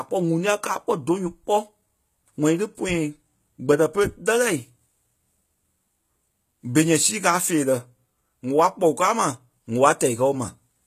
kpɔ́ ŋuŋ lîa káa kpɔ́ dôŋ su kpɔ́. ŋ̀ɔnii pɔ̃yɛ kpɛtɛ pere lɛ́lɛɛ. Bíûŋ sii káa feerɛ woâ kpɔlu kaa ma, woâ tɛi kɔɔ ma.